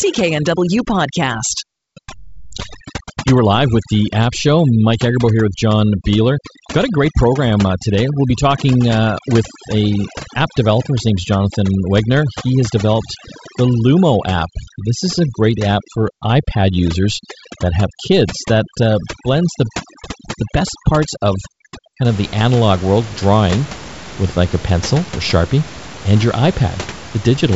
CKNW podcast. You were live with the App Show. Mike Agerbo here with John Biehler. Got a great program uh, today. We'll be talking uh, with a app developer. His name's Jonathan Wegener. He has developed the Lumo app. This is a great app for iPad users that have kids that uh, blends the the best parts of kind of the analog world, drawing with like a pencil or Sharpie, and your iPad the digital